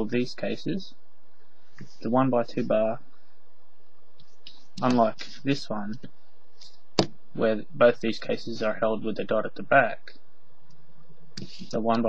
these cases the 1 by 2 bar unlike this one where both these cases are held with a dot at the back the 1